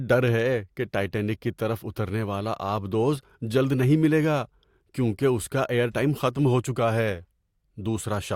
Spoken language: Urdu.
ڈر ہے کہ ٹائٹینک کی طرف اترنے والا آب دوز جلد نہیں ملے گا کیونکہ اس کا ایئر ٹائم ختم ہو چکا ہے۔ (دوسرا